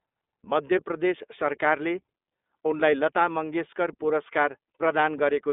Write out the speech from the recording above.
मध्य प्रदेश सरकारले उनलाई लता मङ्गेस्कर पुरस्कार प्रदान गरेको